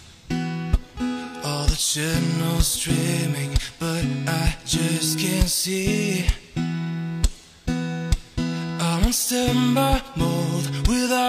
All the channels streaming, but I just can't see. I'm on standby mold, without